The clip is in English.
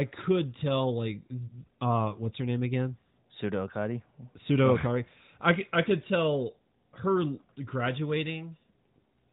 could tell like uh what's her name again? Suda Akari. Suda oh. Akari. I could, I could tell her graduating.